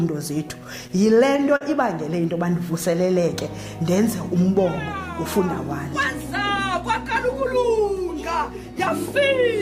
zethu yile nto ibangele into yoba ndivuseleleke ndenze umbongo ufunda wani kwaqala ukulunga yafika